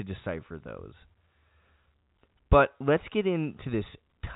decipher those. But let's get into this